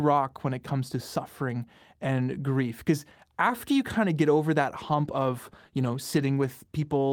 bedrock when it comes to suffering and grief. Because after you kind of get over that hump of, you know, sitting with people